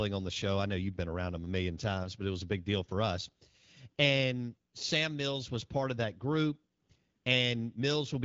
on the show. I know you've been around them a million times, but it was a big deal for us. And Sam Mills was part of that group and Mills will